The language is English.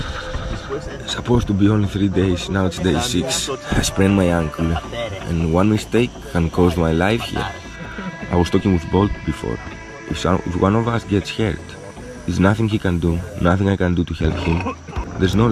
Supposed to be only three days, now it's day six. I sprained my ankle and one mistake can cause my life here. I was talking with Bolt before. If, some, if one of us gets hurt, there's nothing he can do, nothing I can do to help him. There's no